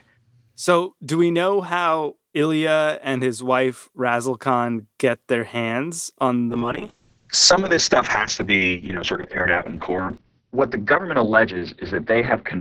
So, do we know how Ilya and his wife Razzlekhan get their hands on the money? Some of this stuff has to be, you know, sort of aired out in court. What the government alleges is that they have